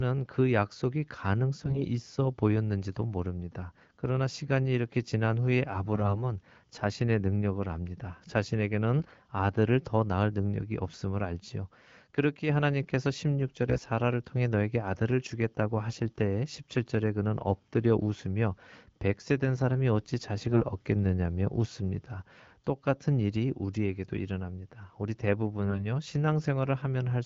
그 약속이 가능성이 있어 보였는지도 모릅니다. 그러나 시간이 이렇게 지난 후에 아브라함은 자신의 능력을 압니다. 자신에게는 아들을 더 낳을 능력이 없음을 알지요. 그렇게 하나님께서 16절에 사라를 통해 너에게 아들을 주겠다고 하실 때에 17절에 그는 엎드려 웃으며 백세 된 사람이 어찌 자식을 얻겠느냐며 웃습니다. 똑같은 일이 우리에게도 일어납니다. 우리 대부분은요, 신앙생활을 하면